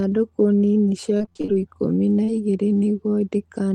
ithandũkũ nini cia kiro ikũmi na igĩrĩnĩguo